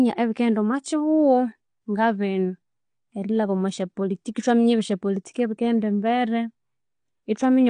ebikaghenda omwa kihugho nga binu; erilhaba omwa sha politic ithwaminya ebya sha politic ebikaghenda embere, ithwaminya